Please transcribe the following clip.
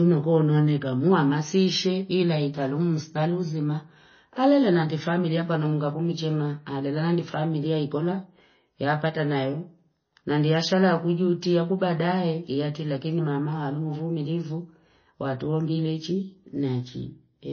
unokoonwa negamua masishe, ila ikalumu mspaluzima. Alele nati family apa no mga kumichema. Alele nati family ya ikona ya pata na yo. Nadi yashala kujuti ya kubadahe. Iyati lakini mama walumu kumilivu. Watuongile chi, nachi. E